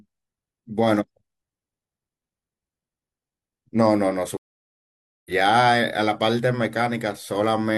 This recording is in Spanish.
Bueno, no, no, no, Ya eh, a la parte mecánica